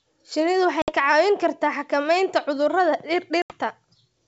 Shinnidu waxay kaa caawin kartaa xakamaynta cudurrada dhirta.